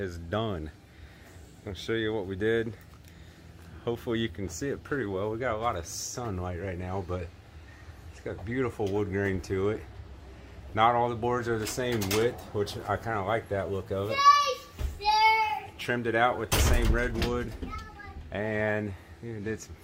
is done. I'll show you what we did. Hopefully you can see it pretty well. We got a lot of sunlight right now, but it's got beautiful wood grain to it. Not all the boards are the same width, which I kind of like that look of it. Trimmed it out with the same redwood and you did some